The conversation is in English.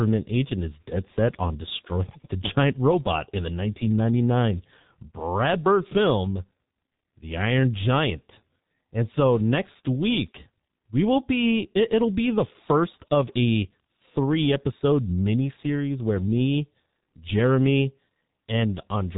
government agent is dead set on destroying the giant robot in the 1999 Brad Bird film, The Iron Giant. And so next week, we will be, it, will be the first of a three episode mini series where me, Jeremy, and